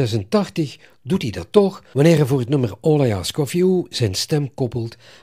1986 doet hij dat toch wanneer hij voor het nummer All I Ask of You zijn stem koppelt